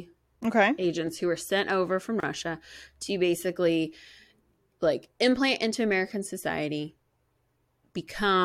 okay. agents who were sent over from Russia to basically like implant into American society, become